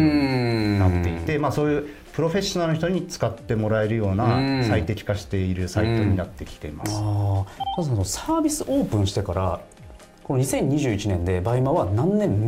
になっていて、まあ、そういうプロフェッショナルの人に使ってもらえるような最適化しているサイトになってきています。うん、あーサービスオープンしてからこの2021年でバイマは何年